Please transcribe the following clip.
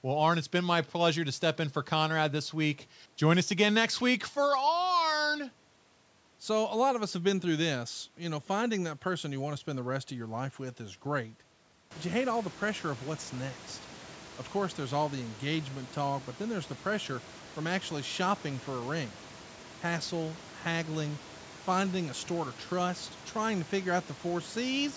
Well, Arn, it's been my pleasure to step in for Conrad this week. Join us again next week for Arn. So, a lot of us have been through this. You know, finding that person you want to spend the rest of your life with is great, but you hate all the pressure of what's next. Of course, there's all the engagement talk, but then there's the pressure from actually shopping for a ring hassle, haggling, finding a store to trust, trying to figure out the four C's,